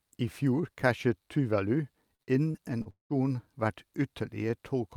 I fjor cashet Tuvalu inn en opsjon verdt ytterligere